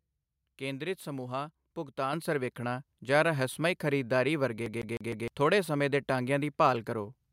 ਕੇਦਰਿਤ ਸਮੂੂਹਾਂ, ਭੁਗਤਾਨ ਸਰਵੇਖਣਾਂ ਜਾਂ ਰਹੱਸਮਈ ਖਰੀਦਦਾਰੀ ਵਰਗੇ ਥੋੜ੍ਹੇ ਸਮੇਂ ਦੇ ਟਾਂਗਿਆਂ ਦੀ ਭਾਲ ਕਰੋ।